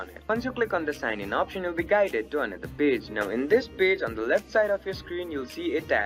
on it. Once you click on the sign in option, you'll be guided to another page. Now in this page on the left side of your screen, you'll see a tab